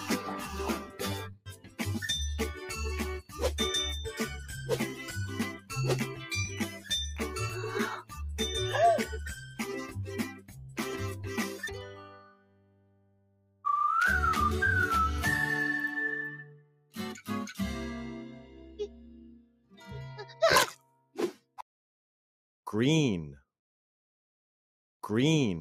green green